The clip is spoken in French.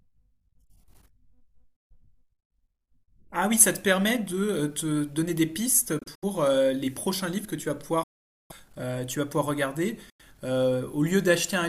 Ah oui, ça te permet de euh, te donner des pistes pour euh, les prochains livres que tu vas pouvoir, euh, tu vas pouvoir regarder. Euh, au lieu d'acheter un